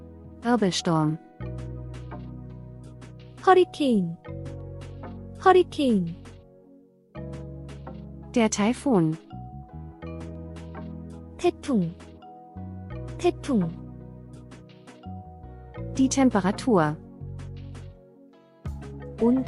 Wirbelsturm 허리케인 허리케인 Der Taifun 태풍 태풍 Die Temperatur 온도